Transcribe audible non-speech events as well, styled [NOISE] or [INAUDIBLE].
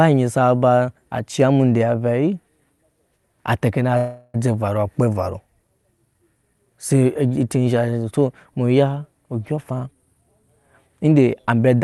anyi sa ba a ciya emu ende na ave ateke na je evaru a kpɛ evaru [UNINTELLIGIBLE] mu ya odyɔŋ afaŋ ende ambe ada